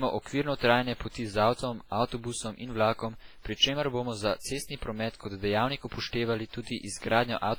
okvirno trajanje poti z avtom, avtobusom in vlakom, pri čemer bomo za cestni promet kot dejavnik upoštevali tudi izgradnjo